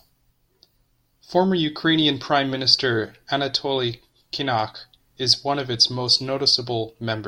Former Ukrainian Prime Minister Anatoliy Kinakh is one of its most noticeable